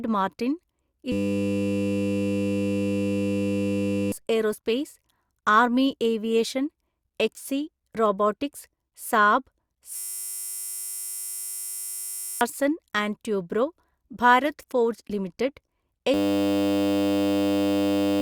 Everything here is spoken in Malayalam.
Martin, aerospace, army aviation, HC robotics, Saab, Larsen and Toubro, Bharat forge limited,